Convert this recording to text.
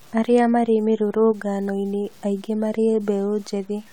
Arĩa marĩ mĩrũrũngano-inĩ aingĩ marĩ mbeũ njĩthĩ